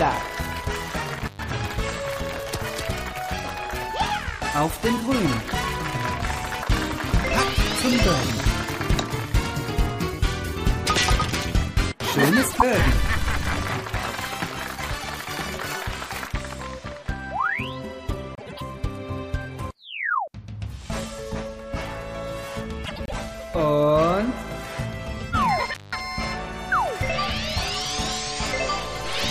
Umschlag. Auf den Grün. zum Birdie. Schönes Birdie. Und